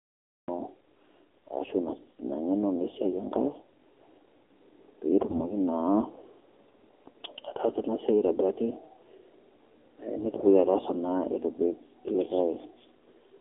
arashu ina ng'eno naa esia enkare peetumoki naa ataasa ena siai aitobiraki, netumoki ataasa naa atuedol likae